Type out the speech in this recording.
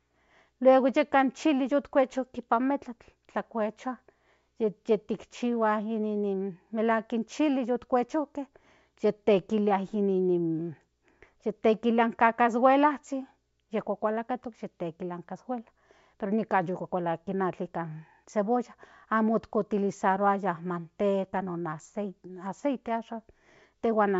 luego yeka yikuecho in chili nipa metlak tikuechua yetikchihua in nin melahuak in chili yu kuechojke yitekilia in cacashuelazhin yekuakalakatokl yektekilia in cashuela pero nika yu kuakalakatl in atl nika cebolla amo utlizaruaya in manteca in aceite ashan intejua